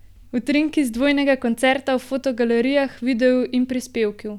Utrinki z dvojnega koncerta v fotogalerijah, videu in prispevku!